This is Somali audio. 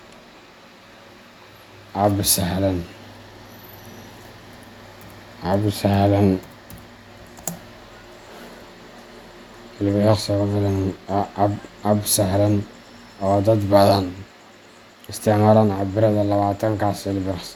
Hab sahlan oo dad badan u isticmaalaan cabbiraadda labatan kaas ilbiriqsi